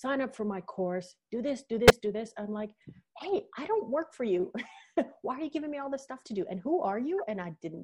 sign up for my course, do this, do this, do this. I'm like, hey, I don't work for you. why are you giving me all this stuff to do? And who are you? And I didn't,